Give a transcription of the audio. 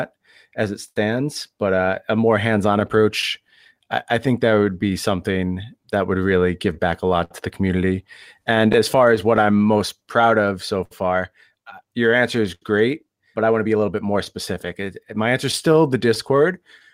as it stands, but uh, a more hands on approach, I-, I think that would be something that would really give back a lot to the community. And as far as what I'm most proud of so far, uh, your answer is great, but I want to be a little bit more specific. It, my answer is still the Discord,